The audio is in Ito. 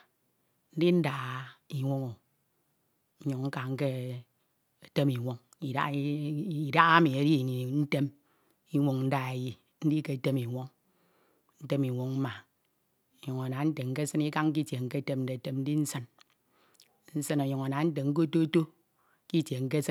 ndidaha imooño, nnyuñ nka aketem imwoñ idaham edi ini ntem, inwoñ nda eyi, ndi nketem inwoñ ndaeyi, ndi nketem inwoñ, ntem inwoñ mma, ọnyuñ ana nte nkesin ikan ke itie nketemde etem ndi nkesin, nsin ọnyuñ ana nte nke toto k'itie nkesinde